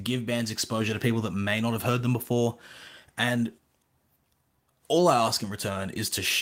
give bands exposure to people that may not have heard them before. And all I ask in return is to share